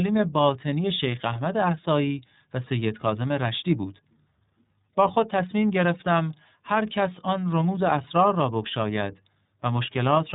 باطنی شیخ احمد احسایی و سید کازم رشدی بود. با خود تصمیم گرفتم هر کس آن رموز اسرار را بگشاید و مشکلات